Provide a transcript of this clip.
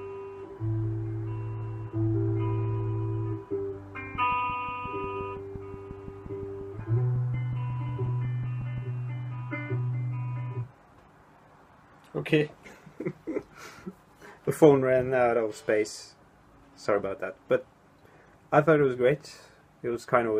Okay. the phone ran out of space. Sorry about that. But I thought it was great. It was kind of